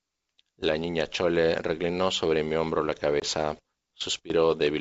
la Niña Chole reclinó sobre mi hombro la cabeza , suspiró